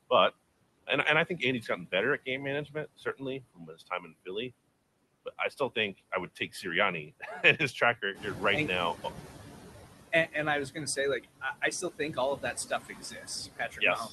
but and and I think Andy's gotten better at game management certainly from his time in Philly. But I still think I would take Sirianni and his track record right I, now and, and, I was going to say, like, I, I, still think all of that stuff exists. Patrick yes. Mahomes